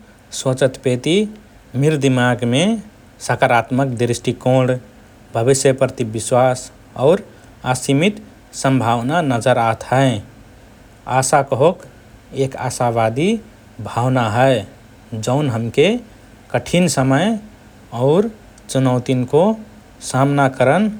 सोचतपेति मिर दिमागमे सकारात्मक दृष्टिकोण, भविष्यप्रति विश्वास और असिमित सम्भावना नजर आत हएँ । आशा कहोक एक आशावादी भावना हए जौन हमके कठिन समय और चुनौतीन्को सामना करन